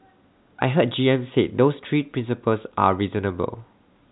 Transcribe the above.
I heard G M said those three principles are reasonable